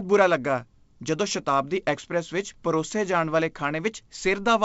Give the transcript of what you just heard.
ਬੁਰਾ ਲੱਗਾ ਜਦੋਂ ਮੈਨੂੰ ਸ਼ਤਾਬਦੀ ਐਕਸਪ੍ਰੈਸ ਵਿੱਚ ਪਰੋਸੇ ਜਾਣ ਵਾਲੇ ਖਾਣੇ ਵਿੱਚ ਸਿਰ ਦਾ